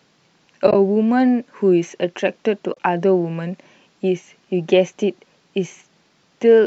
A woman who is attracted to other women is you guessed IT is still